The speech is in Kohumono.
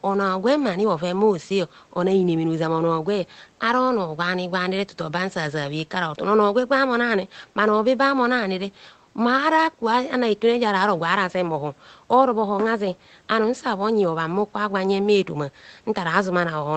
ono gwem ani bhoven bho hose ona inemene ozama onor gwe arono gwanigwani, tutu obam sabhe kara otar ono gwe gwame onani bhanor be ba me onanire maara kubhho ana itune jara razen bho hon oro bhohon aze anum nsan bhonyi hobhamor kwa gwo hanyens bha etoma ntara zumana bhohonor